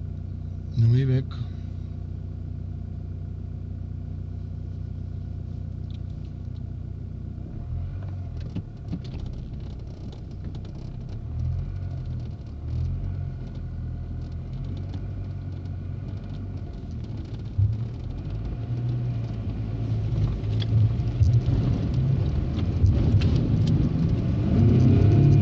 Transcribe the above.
way back